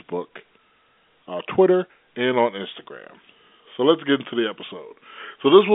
uh, Twitter, and on Instagram. So let's get into the episode. So this was